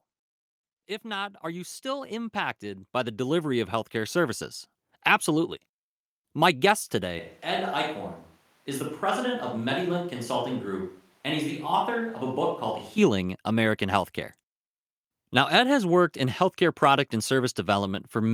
If not, are you still impacted by the delivery of healthcare services? Absolutely. My guest today, Ed Eichhorn, is the president of Medilink Consulting Group, and he's the author of a book called Healing American Healthcare. Now, Ed has worked in healthcare product and service development for